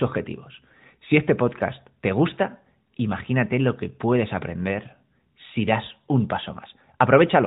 objetivos. Si este podcast te gusta, imagínate lo que puedes aprender si das un paso más. Aprovechalo.